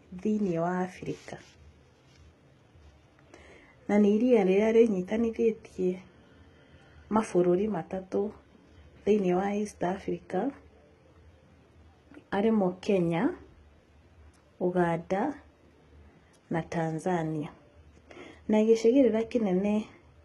thĩinĩ wa Afrika. Na nĩ iria rĩrĩa rĩnyitithanĩtie mabũrũri matatũ thĩinĩ wa East Africa arĩmo Kenya Ũganda na Tanzania. Na gĩcigĩrĩra kĩnene